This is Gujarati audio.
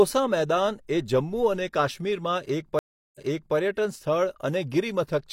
તોસા મેદાન એ જમ્મુ અને કાશ્મીરમાં એક પર્યટન સ્થળ અને ગિરિમથક